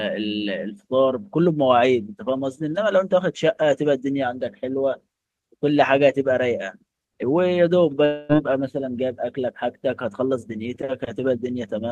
ال- الفطار كله بمواعيد انت فاهم قصدي انما لو انت واخد شقه هتبقى الدنيا عندك حلوه كل حاجة هتبقى رايقة ويا دوب ويبقى مثلا جايب أكلك حاجتك هتخلص دنيتك هتبقى الدنيا تمام